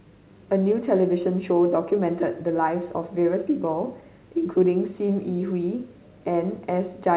a new television show documented the lives of various people including Sim Yi Hui and S